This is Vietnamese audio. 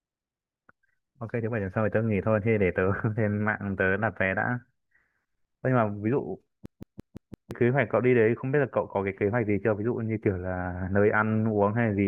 ok thứ bảy tuần sau thì tớ nghỉ thôi thế để tớ lên mạng tớ đặt vé đã nhưng mà ví dụ kế hoạch cậu đi đấy không biết là cậu có cái kế hoạch gì chưa ví dụ như kiểu là nơi ăn uống hay gì